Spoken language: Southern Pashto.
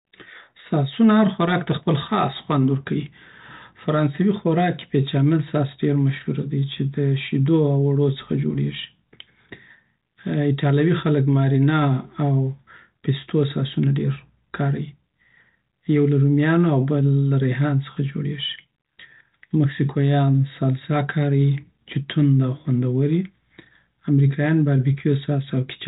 ساسونه هر خوراک ته خپل خاص خوند ورکیی فرانسوي خوارک کې بیچامل ساس ډېر مشهوره دی، چی د شیدو او وړو څخه جوړېږي. ایټالوي خلک مارینارا او پیسټو ساسونه ډېر کاروي، یو له رومیانو او بل له ریحان څخه جوړېږي. مکسیکویان سالسا کاروي، چی تند او خوندوریی امریکایان باربیکیو ساس او کیچپ